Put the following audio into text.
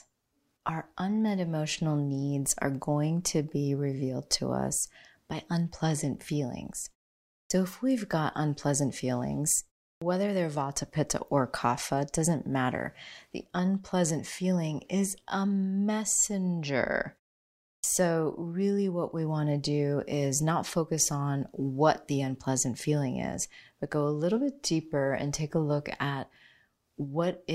our unmet emotional needs are going to be revealed to us by unpleasant feelings. So if we've got unpleasant feelings, whether they're vata, pitta, or kapha, doesn't matter. The unpleasant feeling is a messenger. So, really, what we want to do is not focus on what the unpleasant feeling is, but go a little bit deeper and take a look at what